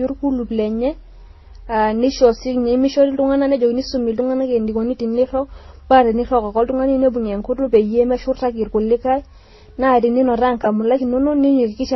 orkulup lenye, nisumi iltungank eneikoni teneirok. paa tenirok ake oltungani nibug' enkutuk peyie meshurtaki irkulikae. naa teninotaa nkamulak inonok niyakiksha